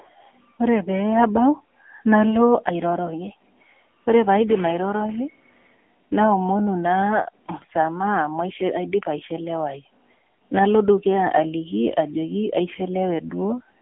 Ore peebau nalo airoroki, ore paidip airoroki naomonu naa msamaha amu aidipa ashelewai, nalo dukuya ajoki aishelewe duo